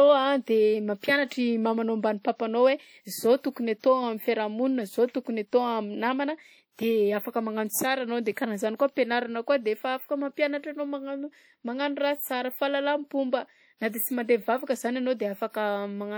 anao a de mampianatra i mamanao mbann'ny papanao hoe zao tokony atao amin'ny fiarahamonina zao tokony atao am'namana de afaka magnano tsara anao de karahan'zany koa am-pianarana koa de efa afaka mampianatra anao magnano magnano raha tsara, fahalalam-pomba. Na de sy mandeha mivavaka zany ianao de afaka magnano